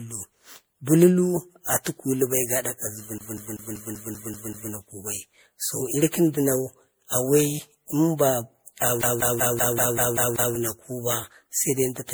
bululu. bulul atu kulubai gada azu ətgwanbai, iri kəndənau awai əmda awek vənakuba saidai əmda ta